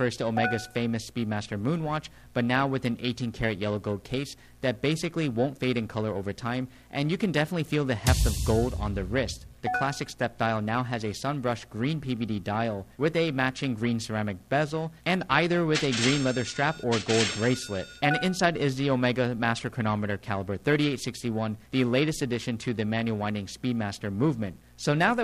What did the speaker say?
to Omega's famous Speedmaster Moonwatch, but now with an 18 karat yellow gold case that basically won't fade in color over time, and you can definitely feel the heft of gold on the wrist. The classic step dial now has a sunbrush green PVD dial with a matching green ceramic bezel and either with a green leather strap or gold bracelet. And inside is the Omega Master Chronometer caliber 3861, the latest addition to the manual winding Speedmaster movement. So now that